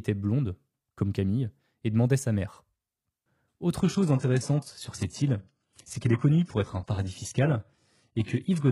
était blonde, comme Camille, et demandait sa mère. Autre chose intéressante sur cette île, c'est qu'elle est connue pour être un paradis fiscal, et que Yves